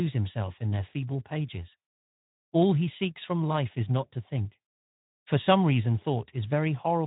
lose himself in their feeble pages. All he seeks from life is not to think. For some reason, thought is very horrible